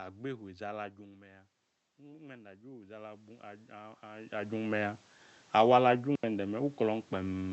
agba ru izi ala jung meya. Awa ala ju ingbe̱nde̱ me̱ wu kiung kalung